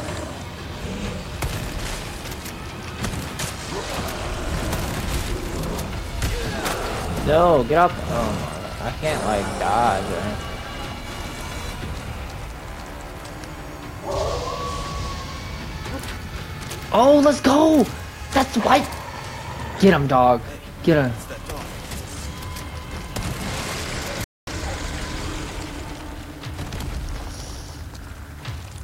No, get up. Oh, I can't like dodge or anything. Oh, let's go! That's white! Get him, dog. Get him.